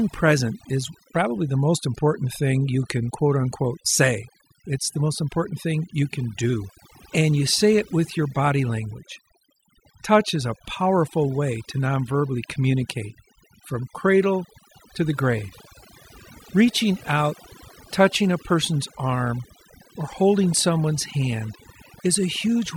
present is probably the most important thing you can quote unquote say. It's the most important thing you can do. And you say it with your body language. Touch is a powerful way to nonverbally communicate from cradle to the grave. Reaching out, touching a person's arm, or holding someone's hand is a huge